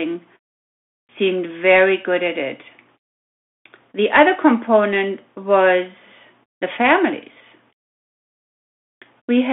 seemed very good at it. The other component was the families. We